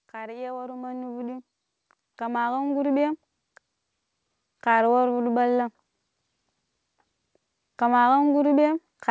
kari iya waro mandi fudiim ke ma kan kurbe karen waro piɗi ɓalla, ke ma kan kurɓen